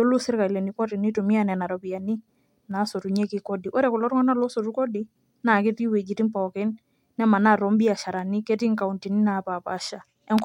eyiolou sirkali eniko tenitumia nena ropiyiani naasotunyeki kodi. ore kulo tungank oosotu kodi naa ketii iwuejitin pookin nemanaa too biasharani, ketii nkauntini naapashipaasha enkop